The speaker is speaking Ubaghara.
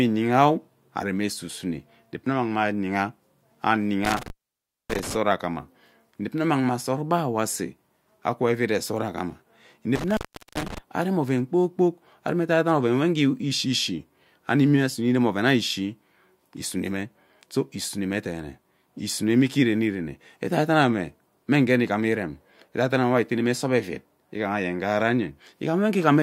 iyina are ghe esusune inep una amangme ayiha sot aghama inep ina annang me sora ugba sora we asee akwa evih sot aghama inep arem oven kpoo kpok aven edaiden oven we ge ishishi asime irem ovene ishi isume ma so isune me deene isune ike irene irene edaidan me agee ighana irem edaideme ari teneme soap evid ighaha ye ughara ugee igham we ngham